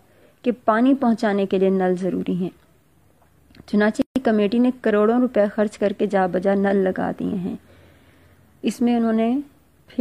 कि पानी पहुँचाने के लिए नल ज़रूरी हैं चुनाची कमेटी ने करोड़ों रुपए खर्च करके जा बजा नल लगा दिए हैं इसमें उन्होंने फिर